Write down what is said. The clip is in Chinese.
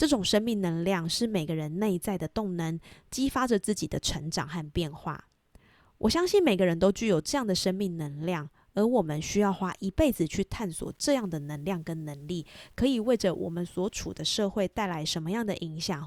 这种生命能量是每个人内在的动能，激发着自己的成长和变化。我相信每个人都具有这样的生命能量，而我们需要花一辈子去探索这样的能量跟能力可以为着我们所处的社会带来什么样的影响，